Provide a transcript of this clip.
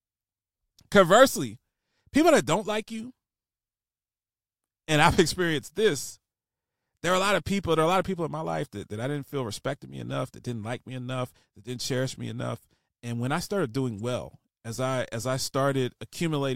Conversely, people that don't like you, and I've experienced this, there are a lot of people, there are a lot of people in my life that, that I didn't feel respected me enough, that didn't like me enough, that didn't cherish me enough. And when I started doing well, as I as I started accumulating